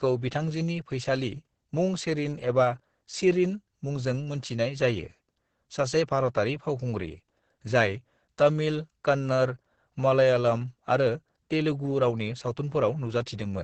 बिथांजोनि फैसालि मुं शेरिन एबा शिरीन मुंजों मोनथिनाय जायो, सासे भारतारि फावखुंग्रि, जाय तमिल, कन्नड़, मलयालम आरो तेलुगु रावनि सावथुनफोराव नुजाथिदोंमोन।"